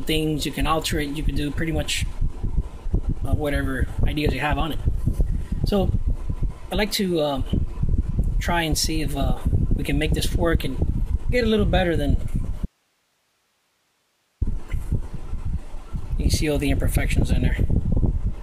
things. You can alter it. You can do pretty much uh, whatever ideas you have on it. So I like to. Um, try and see if uh, we can make this work and get a little better than You see all the imperfections in there.